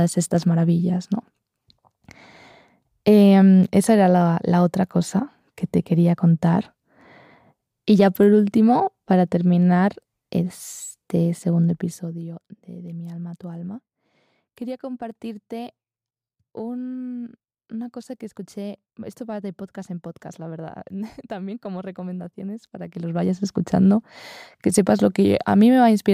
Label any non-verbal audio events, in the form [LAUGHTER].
estas maravillas, ¿no? Em, esa era la, otra cosa que te quería contar. Y ya por último, para terminar este segundo episodio de De mi alma tu alma, quería compartirte un, una cosa que escuché, esto va de podcast en podcast, la verdad, [LAUGHS] también como recomendaciones para que los vayas escuchando, que sepas lo que a mí me va inspirando,